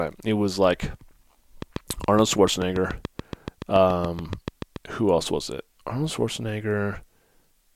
it? It was like Arnold Schwarzenegger. Um, who else was it? Arnold Schwarzenegger.